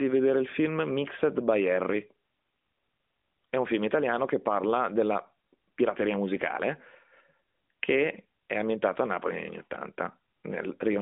di vedere il film Mixed by Harry. È un film italiano che parla della pirateria musicale che è ambientato a Napoli negli anni 80 nel rione